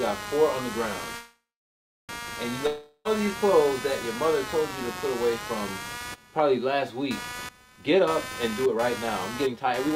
got four on the ground. And you these clothes that your mother told you to put away from probably last week Get up and do it right now. I'm getting tired. Everywhere